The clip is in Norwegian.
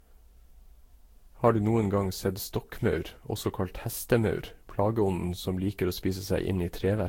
Har du noen gang sett stokkmaur , også kalt hestemaur , plageånden som liker å spise seg inn i